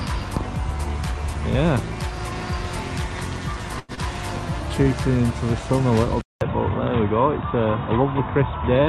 Yeah. Shooting into the sun a little bit, but there we go. It's a, a lovely crisp day.